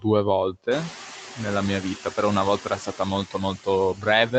due volte nella mia vita, però una volta era stata molto molto breve